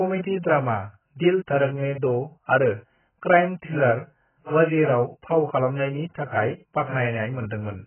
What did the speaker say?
Comedy drama 'Dil Dhadakne Do आरो crime thriller 'वजीर'आव फाव खालामनायनि थाखाय बाखनायनाय मोनदोंमोन।